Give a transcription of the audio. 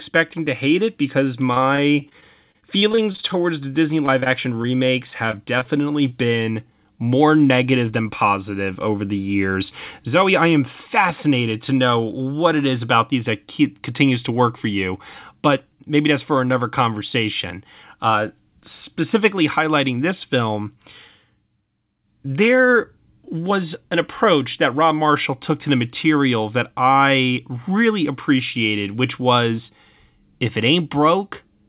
expecting to hate it because my feelings towards the Disney live action remakes have definitely been more negative than positive over the years. Zoe, I am fascinated to know what it is about these that continues to work for you, but maybe that's for another conversation. Uh, specifically highlighting this film, there was an approach that Rob Marshall took to the material that I really appreciated, which was if it ain't broke,